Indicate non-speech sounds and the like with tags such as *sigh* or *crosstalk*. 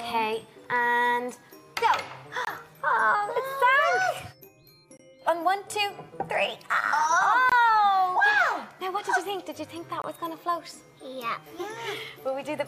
Okay. And go. *gasps* oh, it oh, sank. On one, two, three. Ah. Oh. oh. Wow. Now, what did you think? Did you think that was going to float? Yeah. yeah. Will we do the